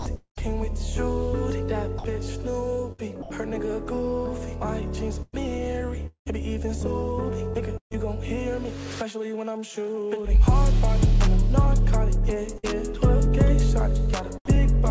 can't wait to shoot it. That bitch Snoopy, her nigga Goofy. My jeans, Mary even soothe Nigga, you gon' hear me, especially when I'm shooting Hard body, I'm a narcotic, yeah, yeah 12 gauge shot, got a big